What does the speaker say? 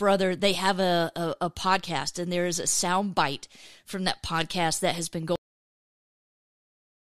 brother, they have a, a, a podcast and there is a sound bite from that podcast that has been going